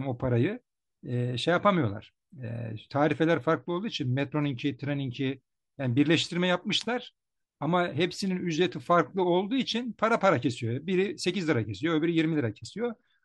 o parayı e, şey yapamıyorlar. E, tarifeler farklı olduğu için metronunki, treninki yani birleştirme yapmışlar. Ama hepsinin ücreti farklı olduğu için para para kesiyor. Biri 8 lira kesiyor, öbürü 20 lira kesiyor.